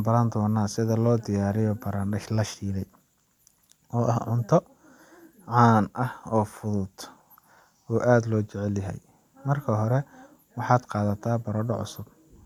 baran doonnaa sida loo diyaariyo barandhe la shiilay, oo ah cunto caan ah oo fudud oo aad loo jecel yahay. Marka hore, waxaad qaadataa barandho cusub,